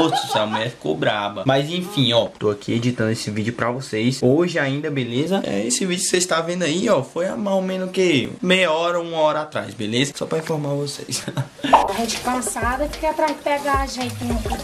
moço. A mulher ficou braba. Mas enfim, ó. Tô aqui editando esse vídeo pra vocês. Hoje ainda, beleza? É, esse vídeo que você está vendo aí, ó. Foi há mais ou menos que meia hora, uma hora atrás, beleza? Só pra informar vocês. A gente cansada fica atrás de pegar a gente numa